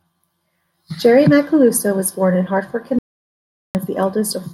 Jerry Macaluso was born in Hartford, is the eldest of